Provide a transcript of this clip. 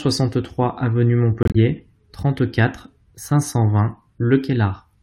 soixante-trois avenue Montpellier, trente-quatre, cinq cent vingt, Le Caylar